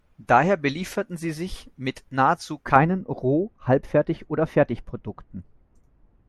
Daher belieferten sie sich mit nahezu keinen Roh-, Halbfertig- oder Fertigprodukten.